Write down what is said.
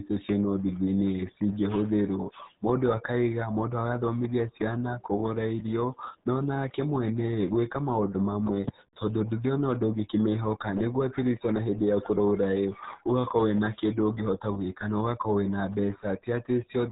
icio ciauma nduthi-inĩ cingĩ hũthĩrwo. Mũndũ akaiga, mũndũ agathomithia ciana, kũgũra irio, onake mwene-ĩ gwĩka maũndũ mamwe ,tondũ nduthi o nayo ndũngĩkĩmĩhoka, nĩguo atleast ona hĩndĩ ĩrĩa kũraura-ĩ, ũgakorwo wĩ na kĩndũ ũngĩhota gwĩka, na ũgakorwo wĩ na mbeca, ti atĩ ciothe